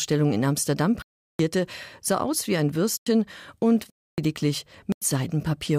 in Amsterdam präsentierte, sah aus wie ein Würstchen und lediglich mit Seidenpapier